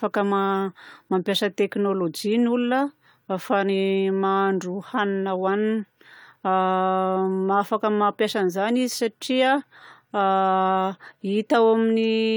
afaka ma- mampiasa teknolojia ny olona ahafahany mahandro hanina ohanina. A afaka mampiasa an'izany izy satria a hita ao amin'ny